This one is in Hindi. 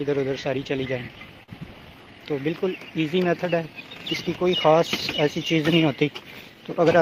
इधर उधर सारी चली जाएंगी तो बिल्कुल इजी मेथड है इसकी कोई ख़ास ऐसी चीज़ नहीं होती तो अगर